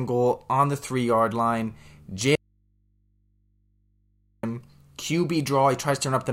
goal on the three yard line. Jalen him. QB draw. He tries to run up the